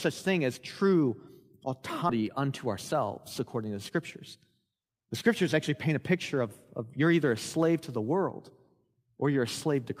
such thing as true autonomous authority unto ourselves, according to the scriptures. The scriptures actually paint a picture of, of you're either a slave to the world or you're a slave to